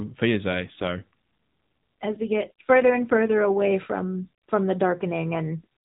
for you Zay so as we get further and further away from from the darkening and